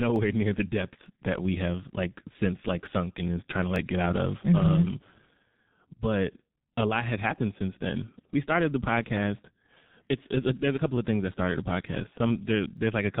nowhere near the depths that we have like since like sunk and is trying to like get out of. Mm-hmm. Um, but a lot had happened since then we started the podcast. It's, it's a, there's a couple of things that started the podcast. Some there, there's like a